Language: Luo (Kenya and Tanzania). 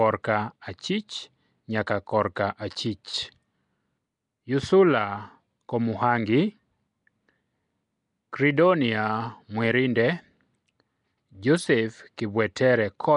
korka achich nyaka korka achich) Ursula Komuhangi, Credonia Mwerinde, Joseph Kibwetere kod